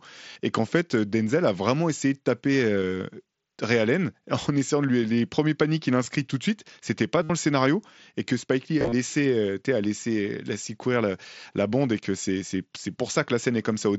Et qu'en fait, Denzel a vraiment essayé de taper Ray Allen, en essayant de lui les premiers paniques qu'il inscrit tout de suite, c'était pas le scénario et que Spike Lee a laissé, euh, a laissé, euh, courir la, bande et que c'est pour ça que la scène est comme ça au